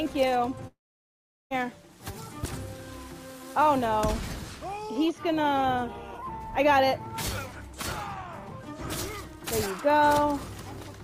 Thank you. here. Oh no. He's gonna... I got it. There you go.